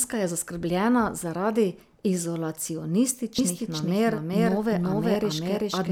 je zaskrbljena zaradi izolacionističnih namer nove ameriške